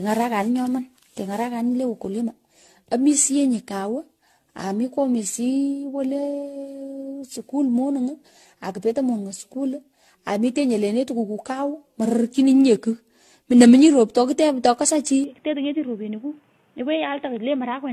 king'arakanin nyoman. King'arakanin nyu le ukulima. Omisieny kuw aa mi kwomisiyi woleeo skul monuny. aku petei monuny'o skul aa mitenyi elenei tukukuu kaa mororchininyi nye kigh. Monominye nye rop. tokutep. tokasa chi kutetiny’etinyi ropyeniku lwenyi yalta chu le murakweniku